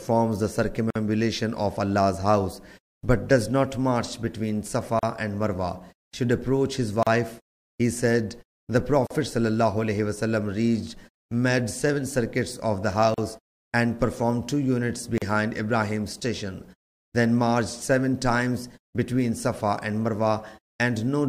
performs the circumambulation of Allah's house but does not march between Safa and Marwa should approach his wife. He said, The Prophet wasallam) reached, made seven circuits of the house and performed two units behind Ibrahim's station, then marched seven times between Safa and Marwa, and no